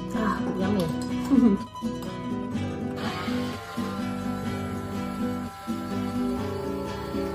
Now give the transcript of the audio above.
ah, yummy.